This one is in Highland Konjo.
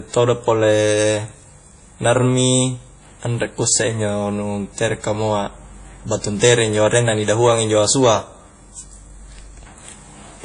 todo pole narmi anre ku usse injo nu ntere kamua battu ntere injo arenna ni dahuang injo asua